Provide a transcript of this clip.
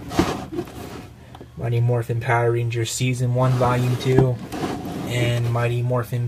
Mighty Morphin Power Rangers Season 1 Volume 2 and Mighty Morphin